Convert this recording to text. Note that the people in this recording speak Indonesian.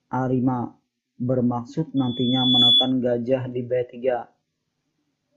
Arima bermaksud nantinya menekan gajah di B3.